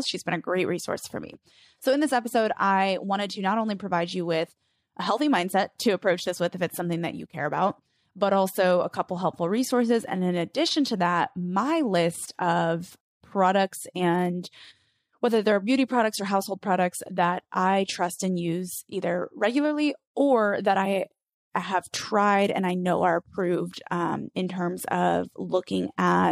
She's been a great resource for me. So, in this episode, I wanted to not only provide you with a healthy mindset to approach this with if it's something that you care about, but also a couple helpful resources. And in addition to that, my list of products and whether they're beauty products or household products that I trust and use either regularly or that I have tried and I know are approved um, in terms of looking at